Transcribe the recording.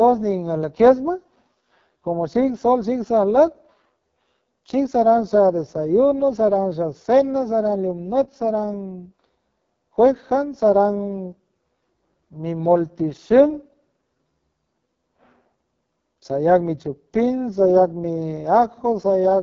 ikoos nin queislew como shilsol chinsalag, chinsalag saran desayuno, saraan sha cena, saran leonnop, saran jan, saran nimoltishud, sallan michupil, sallang mi ajo, sallang